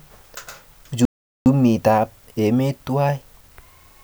uchumitab emet tuwai